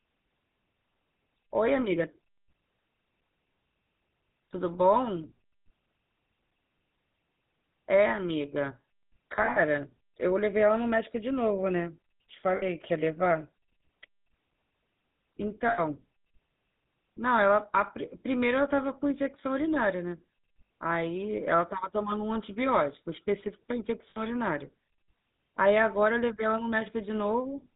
oi, amiga, tudo bom? É, amiga. Cara, eu levei ela no médico de novo, né? Te falei que ia levar. Então, não, ela a pri- primeiro ela tava com infecção urinária, né? Aí ela tava tomando um antibiótico específico para infecção urinária. Aí agora eu levei ela no médico de novo.